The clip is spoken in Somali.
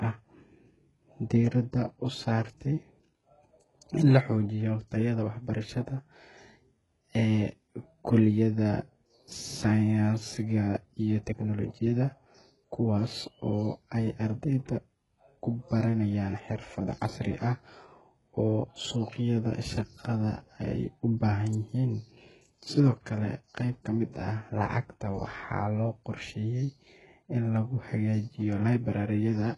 ah diiradda u saartay in la xoojiyo tayada waxbarashada ee kulliyadaha sayniska iyo tiknoolajiyadda, kuwaas oo ay ardayda ku baranayaan xirfado casri ah oo suuqyada shaqada ay u baahan yihiin. Sidoo kale qayb ka mid ah lacagta waxaa loo qorsheeyay in lagu hagaajiyo library-yada